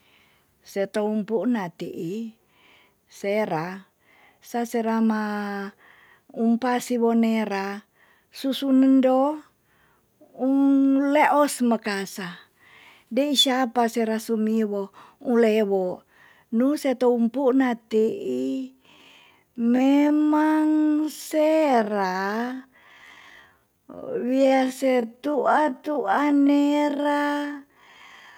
Se toumpuk na ti'i, sera sasera ma umpa siwon nera susut nendo un leos mekasa. dei syapa sera sumiwo u lewo, nu se tou empu na ti'i memang sera wia se tu'a tu'a nera